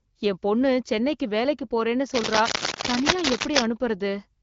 என் பொண்ணு சென்னைக்கு வேலைக்கு போறேன்னு சொல்றா தனியா எப்படி அனுப்புறது?